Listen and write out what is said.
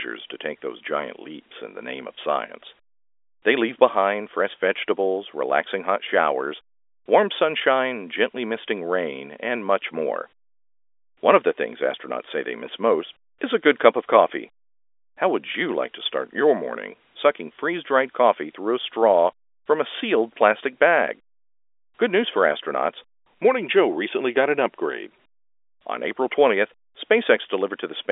pleasures to take those giant leaps in the name of science. They leave behind fresh vegetables, relaxing hot showers, warm sunshine, gently misting rain, and much more. One of the things astronauts say they miss most is a good cup of coffee. How would you like to start your morning sucking freeze dried coffee through a straw from a sealed plastic bag? Good news for astronauts Morning Joe recently got an upgrade. On April 20th, SpaceX delivered to the space